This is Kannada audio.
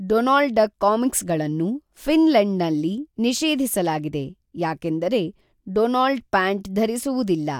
ಡೊನಾಲ್ಡ್ ಡಕ್ ಕಾಮಿಕ್ಸ್ಗಳನ್ನು ಫಿನ್ಲೆಂಡ್ನಲ್ಲಿ ನಿಷೇಧಿಸಲಾಗಿದೆ, ಯಾಕೆಂದರೆ, ಡೊನಾಲ್ಡ್ ಪ್ಯಾಂಟ್ ಧರಿಸುವುದಿಲ್ಲ